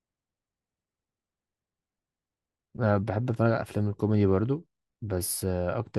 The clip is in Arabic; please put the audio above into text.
أه بحب اتفرج على افلام الكوميدي برضو بس أه اكتر